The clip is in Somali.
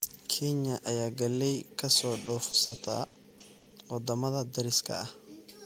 Kenya ayaa galley ka soo dhoofsata wadamada dariska ah.